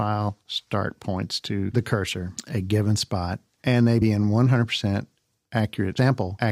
file start points to the cursor, a given spot, and they be in 100% accurate sample,